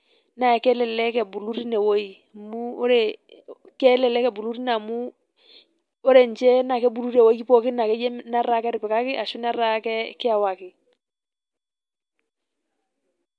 naa kelelek ebulu time wuei amu ore kelelek ebulu amu ore nchee kebulu tewuei pookin akeyie netaa ketipikaki ashu netaa kewaiki.